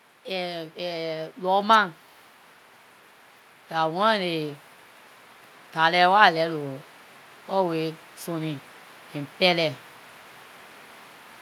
lorma, dah one of the dialects wat I like to always something; and kpelle.